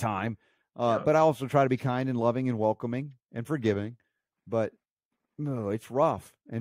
time. Uh, But I also try to be kind and loving and welcoming and forgiving. But no, it's rough. And